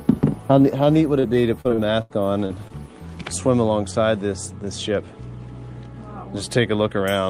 How, how neat would it be to put a mask on and swim alongside this, this ship? Wow. Just take a look around.